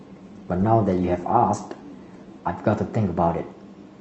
but now that you have asked I've got to think about it